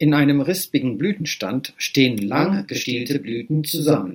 In einem rispigen Blütenstand stehen lang gestielte Blüten zusammen.